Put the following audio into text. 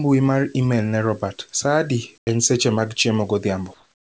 mbui mar email ne Robert saa adi ,en seche mag chiemo godhiambo